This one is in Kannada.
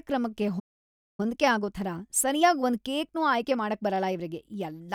ಕಾರ್ಯಕ್ರಮಕ್ಕೆ ಹೊಂದ್ಕೆ ಆಗೋ ಥರ ಸರ್ಯಾಗ್‌ ಒಂದ್ ಕೇಕ್‌ನೂ ಆಯ್ಕೆ ಮಾಡಕ್ಬರಲ್ಲ ಇವ್ರಿಗೆ, ಎಲ್ಲ